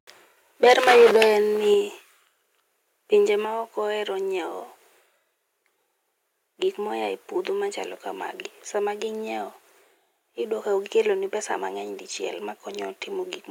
Ber ma wayudo en ni pinje maoko ohero nyiewo gik moa e puodho machalo kamagi. Iyudo ka gikeloni pesa mang'eny dichiel makonyo timo gik